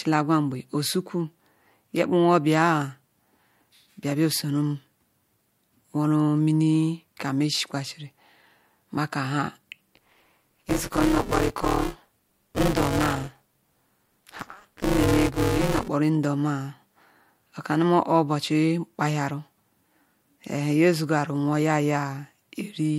egwa nbi osikwam nyepunwo bia bia borsoram woru ninu kane mia shikwasiri ma ka ha izikomrokperi ko nda oma nwu ego inu obpwn ndu oma okeneim ma nuah obochi kpehiaru niyi Nzuja nwo ija yeri